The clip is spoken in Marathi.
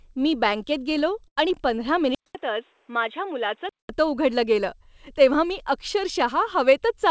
मी बँकेत गेलो आणि पंधरा मिनिटांतच माझ्या मुलाचं खातं उघडलं गेलं, तेव्हा मी अक्षरशः हवेतच